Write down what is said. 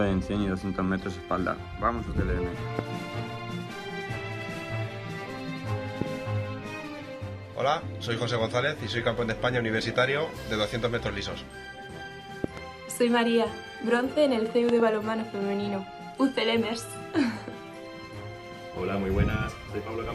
en 100 y 200 metros espalda. Vamos, UCLM. Hola, soy José González y soy campeón de España universitario de 200 metros lisos. Soy María, bronce en el CEU de balonmano femenino. UCLMers. Hola, muy buenas. Soy Pablo